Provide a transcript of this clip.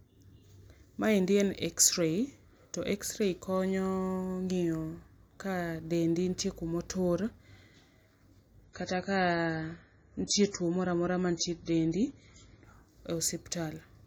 Maendi en X-ray to X-ray konyo ng'iyo ka dendi nitie kuma otur kata ka nitie tuo moro amora mantie e dendi e osiptal.